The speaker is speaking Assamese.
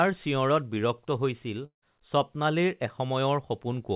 চিঞঁৰত বিৰক্ত হৈছিল স্বপ্নালীৰ এসময়ৰ সপোন